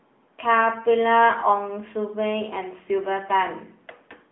Ka Perumal Ong Bee and Sylvia Tan